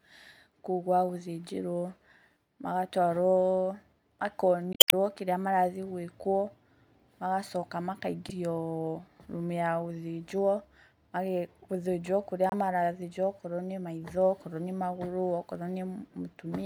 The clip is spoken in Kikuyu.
kũu gwa gũthĩnjĩrwo, magatwarwo, kĩrĩa marathiĩ gwĩkwo. Magacoka makaingĩrio rumu ya gũthĩnjwo, gũthĩnjwo kũrĩa marathĩnjwo okorwo nĩ maitho, okorwo nĩ magũrũ, okorwo nĩ mũtumia